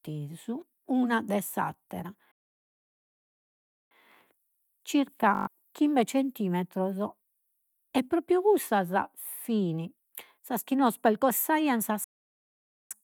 attesu una de s'attera circa chimbe centimetros e propriu cussas fin sas chi nos pelcossaian sas